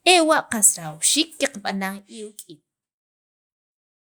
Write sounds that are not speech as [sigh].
ewa' qas rajawxiik qaqb'an awuk'in [noise]